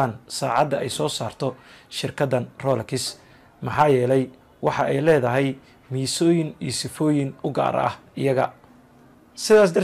saacadda ay soo saarto shirkaddan rolakis maxaa yeelay waxa ay leedahay miisooyin iyo sifooyin u gaar ah iyaga sidaas